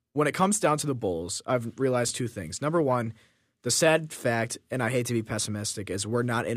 when it comes down to the Bulls, I've realized two things. Number one, the sad fact, and I hate to be pessimistic, is we're not in